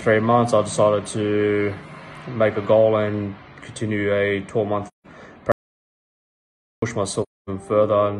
three months I decided to make a goal and continue a 12 month program push myself even further and